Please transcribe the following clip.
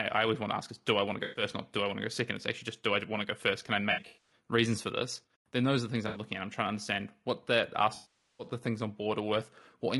I always want to ask is, do I want to go first? Not do I want to go second? It's actually just, do I want to go first? Can I make reasons for this? Then those are the things looking at. I'm trying to understand what that arsenal's the things on board are worth, what